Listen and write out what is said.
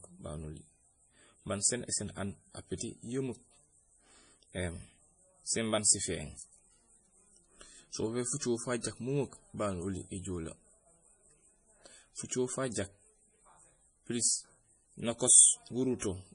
babé oli baan sén séén aan apéti yemeek éém sén baan sifééŋ, so pépé fucoho faa jaak memeek babé noli éjoola, fucoho faa jaak pulus nokoos guruto,